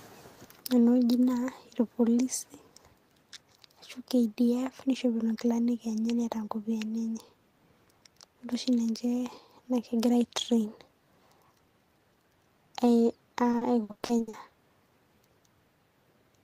Ore ene wueji naa irpolisi arashu keidif neishopito enkilanik enye wonkopiyiani enye. Ore oshi ninche naa kegira aitirain Aiko Kenya,